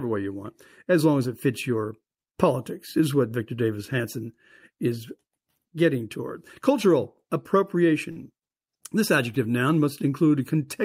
way you want, as long as it fits your politics, is what Victor Davis Hanson is getting toward. Cultural appropriation. This adjective noun must include